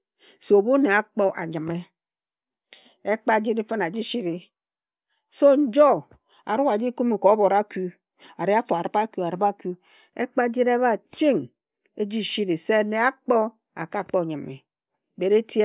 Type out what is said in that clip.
se ebhu nne akpo, anyinme. Ekpajiri fine a jishiri so njo a rue a ji kume ka obhora ku. A ri afo aribha aku, a ribha aku, ekpajiri ebha ching e ji shiri se nne akpo a ka kponyime, but eti